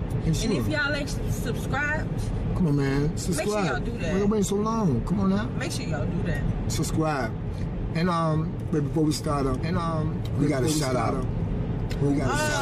And, sure. and if y'all like subscribe. Come on man, subscribe. Make sure y'all do that. Why so long? Come on now. Make sure y'all do that. Subscribe. And um, but before we start up, we got a shout out. Who the oh,